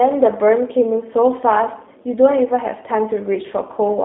then the burn came in so fast you don't even have time to reach for cold